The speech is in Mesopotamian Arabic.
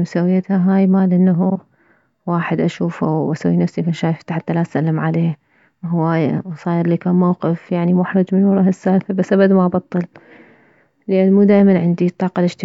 مسويتها هاي مال انه واحد اشوفه واسوي نفسي ما شايفته حتى لا اسلم عليه هواية وصاريلي كم موقف يعني محرج من ورة هالسالفة بس ابد ما بطل لان مو دائما عندي طاقة